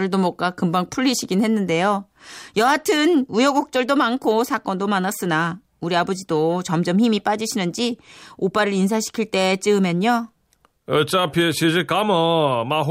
열흘도 못 가 금방 풀리시긴 했는데요. 여하튼 우여곡절도 많고 사건도 많았으나 우리 아버지도 점점 힘이 빠지시는지 오빠를 인사시킬 때쯤엔요. 어차피 시집 가면 마